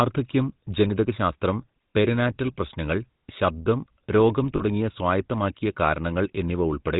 വാർദ്ധക്യം, ജനിതകശാസ്ത്രം, പെരിനാറ്റൽ പ്രശ്നങ്ങൾ, ശബ്ദം, രോഗം തുടങ്ങിയ സ്വായത്തമാക്കിയ കാരണങ്ങൾ എന്നിവ ഉൾപ്പെടെ,